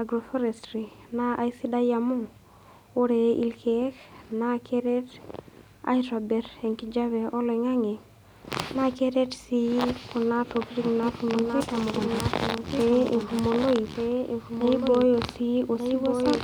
agroforestry naa aisidai amu ore irkeek naa keeret aitobir enkijape oloing'ang'e, naake eret sii kuna tokitin naatuunoki te mukunda pee etum oloip naibooyo sii osiwuo sapuk